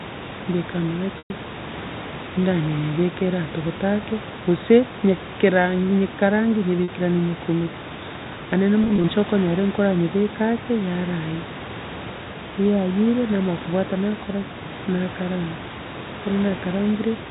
mbeke amache, ndanye ebeka era togota ake, gose nyekera- nyekarange nyebekeranie nyekumeke. Naende na mono inche okonyora enkora nyebeka ake yaraiyia, eyiyaiyire, namanya kobwata nakora ki? Nakaranga, ekero nakarangire,